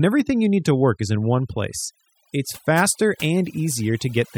everything you need to work is in one place, it's faster and easier to get